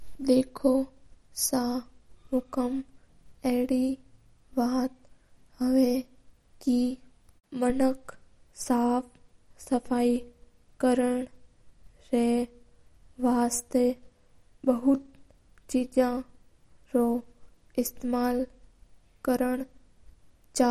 देखो सा हुकूम मनक साफ-सफाई वास्ता बौट चीजा रो उपयोग कर नो